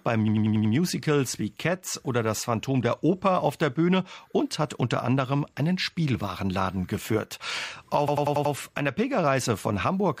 bei Musicals wie Cats oder Das Phantom der Oper auf der Bühne und hat unter anderem einen Spielwagen Dachwarenladen geführt. Auf einer Pilgerreise von Hamburg